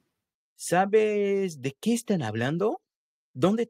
¿Sabes de qué están hablando? ¿Dónde